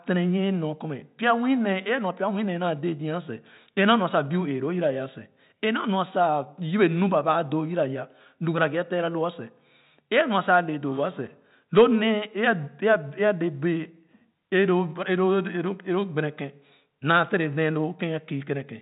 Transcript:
tene nyoe nor kɔ mɛ pya nwii nee eˉ a nua pya nwii nee naa de'ˉsoa eˉ lu amua sa biu ee loo yoraya a seh, eˉ la nua sa yebe nor ba ba doo yoraya lu gara goh a tera loo seh eˉ alu nua sa a le doo woa seh lo nee a le bee uahab æˉ ale bee lo gbene ke'n naa tere dee loo ken' a kii kenekèn